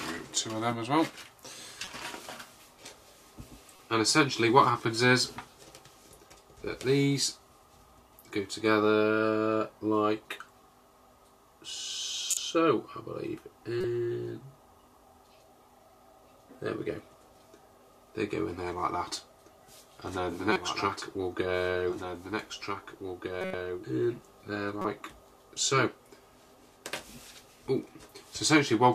Two of them as well. And essentially what happens is that these go together like so, I believe. And there we go. They go in there like that. And then the next track will go in there like so. Ooh. So essentially what I'm